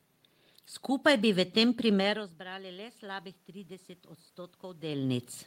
Skupaj bi v tem primeru zbrali le slabih trideset odstotkov delnic.